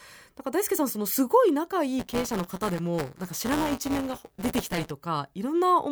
なんか大輔さん、そのすごい仲いい経営者の方でも、なんか知らない一面が出てきたりとか、いろんな